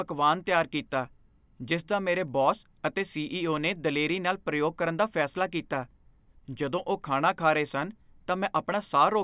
ਪਕਵਾਨ ਤਿਆਰ ਕੀਤਾ ਜਿਸ ਦਾ ਮੇਰੇ ਬੌਸ ਅਤੇ ਸੀ.ਈ.ਓ. ਨੇ ਦਲੇਰੀ ਨਾਲ ਪ੍ਰਯੋਗ ਕਰਨ ਦਾ ਫੈਸਲਾ ਕੀਤਾ। ਜਦੋਂ ਉਹ ਖਾਣਾ ਖਾ ਰਹੇ ਸਨ ਤਾਂ ਮੈਂ ਆਪਣਾ ਸਾਹ ਰੋਕ